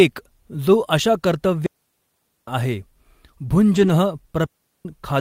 एक जो अशा कर्तव्यात आहे भुञ्जनः प्रपिबन